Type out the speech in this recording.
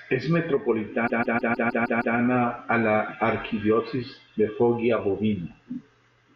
Es metropolitana a la Arquidiócesis de Foggia-Bovino.